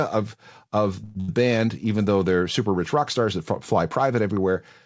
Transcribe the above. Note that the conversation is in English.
of of the band, even though they're super rich rock stars that fly private everywhere